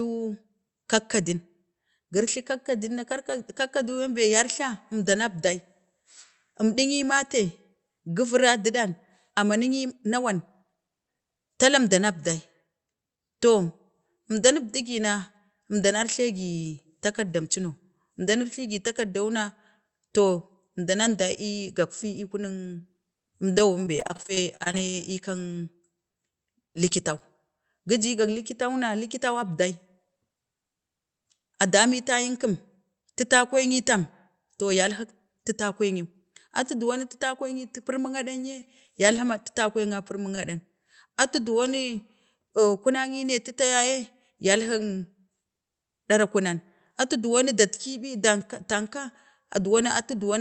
garjtu, kakkadun, giritu kak kadan na, ka, kakkadun yimbe yarəta na əmda nab doi, əmdini ma tee? gəvira dəɗan amanu ni nawan, talen əmda nap dai, to əmda nəpdu gi na, əmdan nargtagi ta kaddan luno, əmdan nərgtigi takaddam luno na, to əmdan nan dai iii gak, ii kumok əmdan bembe əkfee anee ekak likitan, giji gak liki tan na, likitan abdai a demitayin kəm, titaniyitem, to yal halo titakwai nenji, atu tuta kwaini purum aɗang yee, galha ma titakwai na parman adang, atu dowoni, kuna ni ne tita yaye, yalhang ɗaran kunan, atut, dowo nin datkiɓi, tanka, duwon nu atu dowon,